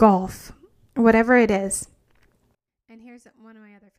golf, whatever it is? And here's one of my other